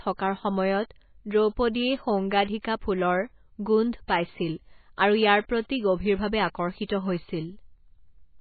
থকাৰ সময়ত দ্ৰৌপদীয়ে সৌগান্ধীকা ফুলৰ গোন্ধ পাইছিল আৰু ইয়াৰ প্ৰতি গভীৰভাৱে আকৰ্ষিত হৈছিল।